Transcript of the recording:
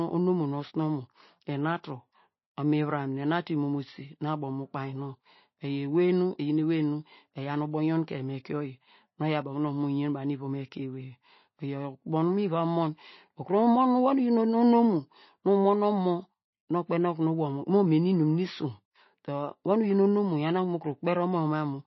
duram, nu- osunomo nu enatu imi vuram, nu enatu imomosi nu abo mu ukpainy nonw eyor ewey nu eyin ewey nu eyah nu ubo yonke me kie oyi nu oyi abo okuno mo yen banu ivom ekein ewey yor, oyor ubo nu mi va mon, ukum mon wir nu uyin onomo nu umon omo nu okpeiny okunu, mo mene inum nu isom dor wor nu uyin onome nyah okunu mu kuru kperi omo yor mam mu,